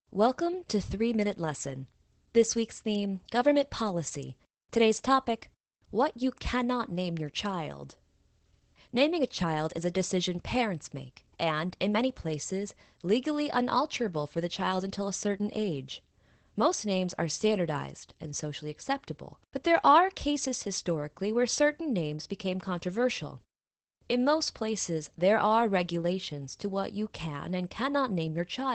Welcome to 3 Minute Lesson. This week's theme Government Policy. Today's topic What You Cannot Name Your Child. Naming a child is a decision parents make, and, in many places, legally unalterable for the child until a certain age. Most names are standardized and socially acceptable, but there are cases historically where certain names became controversial. In most places, there are regulations to what you can and cannot name your